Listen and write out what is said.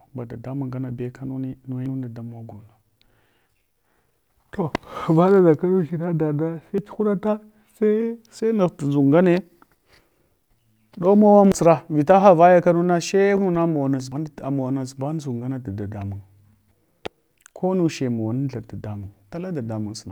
ba dadamun ngane be kanu ni ne inunda damogh. To vayayake uira dada sai chuhurata sai nughtu ndʒuk ngane. Somawa amawu tsura, vita ha vaya kanuwa she konuwa amawasbu gha nʒuk nganatu dadamun. Konuche ama muthatu dadamun. Tala dadamun